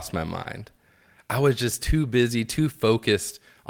my mind. I was just too busy, too focused